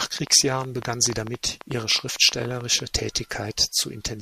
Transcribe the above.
Nachkriegsjahren begann sie damit, ihre schriftstellerische Tätigkeit zu